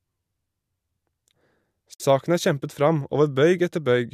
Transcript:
Saken er kjempet fram over bøyg etter bøyg.